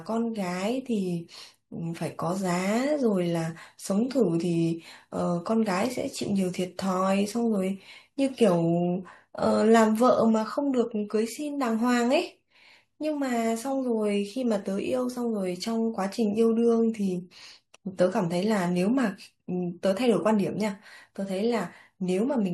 con gái thì ừm, phải có giá rồi là sống thử thì ờ, con gái sẽ chịu nhiều thiệt thòi xong rồi như kiểu ờ, làm vợ mà không được cưới xin đàng hoàng ấy nhưng mà xong rồi khi mà tớ yêu xong rồi trong quá trình yêu đương thì Tớ cảm thấy là nếu mà ừm, tớ thay đổi quan điểm nha, tớ thấy là nếu mà mình